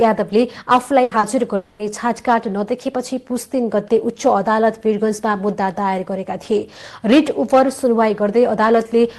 यादवले आफूलाई हाजिर छाटकाट नदेखेपछि पुस्तिन गते उच्च अदालत वीरगञ्जमा मुद्दा दायर गरेका थिए रिट उपर सुनवाई गर्दै अदालतले